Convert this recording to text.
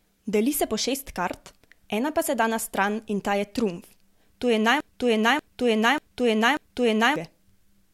Deli se po šest kart, ena pa se da na stran in ta je trumf, to je druge.